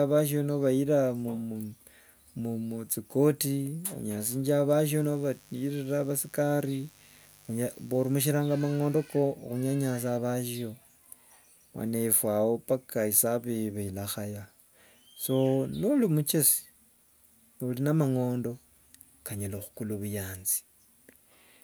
basio no- baira muchi- korti, onyashinja basio no- badiriria baskari. Orumishiranga amang'ondo ko khunyanyasa basio, mwanefu ao mpaka esabu eba inakhaya. Nori muchesi nori na amang'ondo, kanyala khukula obuyanzi.